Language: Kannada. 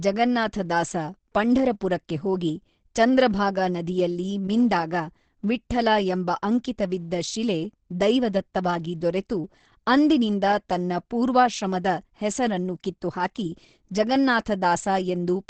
ಜಗನ್ನಾಥದಾಸ ಪಂಢರಪುರಕ್ಕೆ ಹೋಗಿ ಚಂದ್ರಭಾಗ ನದಿಯಲ್ಲಿ ಮಿಂದಾಗ ವಿಟ್ಠಲ ಎಂಬ ಅಂಕಿತವಿದ್ದ ಶಿಲೆ ದೈವದತ್ತವಾಗಿ ದೊರೆತು ಅಂದಿನಿಂದ ತನ್ನ ಪೂರ್ವಾಶ್ರಮದ ಹೆಸರನ್ನು ಕಿತ್ತುಹಾಕಿ ಜಗನ್ನಾಥದಾಸ ಎಂದು